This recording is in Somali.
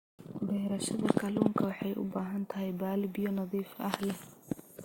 Beerashada kalluunka waxay u baahan tahay balli biyo nadiif ah leh.